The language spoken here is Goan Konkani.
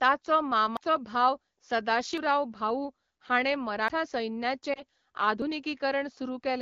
ताचो मामाचो भाव सदाशिवराव भाऊ हाणें मराठा सैन्याचें आधुनिकीकरण सुरू केलें.